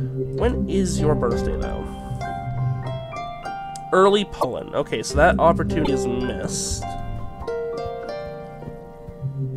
When is your birthday, though? Early pollen. Okay, so that opportunity is missed.